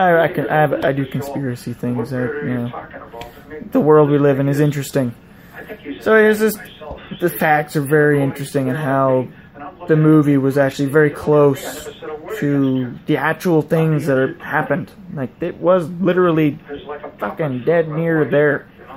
I, I, can I, have, I do conspiracy things. I, you know, the world we live in is interesting. So here's this. The facts are very interesting and how the movie was actually very close to the actual things that happened. Like it was literally fucking dead near there.